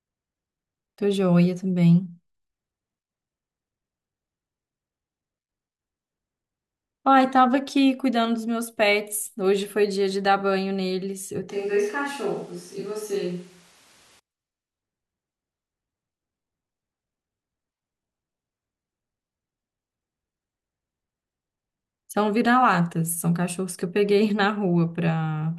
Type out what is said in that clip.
Tô joia também. Ai, tava aqui cuidando dos meus pets. Hoje foi dia de dar banho neles. Eu tenho dois cachorros. E você? São vira-latas. São cachorros que eu peguei na rua pra,